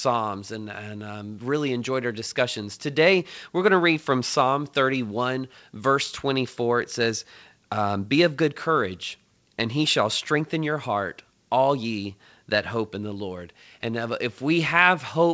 Psalms and, and um, really enjoyed our discussions. Today, we're going to read from Psalm 31, verse 24. It says, um, Be of good courage, and he shall strengthen your heart all ye that hope in the Lord. And if we have hope